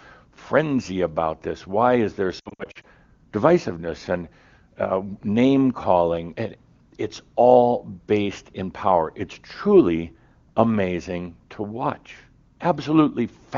frenzy about this? Why is there so much divisiveness and uh, name calling? And it's all based in power. It's truly amazing to watch. Absolutely